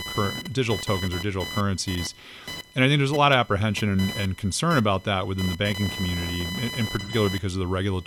cur- digital tokens or digital currencies. And I think there's a lot of apprehension and, and concern about that within the banking community, in, in, particular because of the regulatory